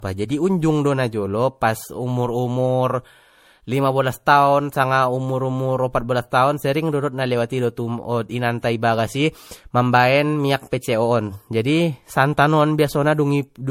jadi unjung do na jolo pas umur umur lima bolas taon sanga umur umur opat bolas taon sering do dot na lewat i dot inanta i bagas i mambaen miyak vco on jadi santan on biasona dung i